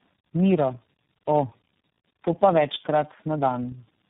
Miro: 'O, to pa večkrat na dan.